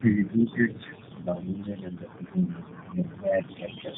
executed the wounded and the prisoners they had captured